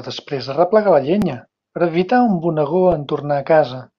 després d'arreplegar la llenya, per a evitar un bonegó en tornar a casa.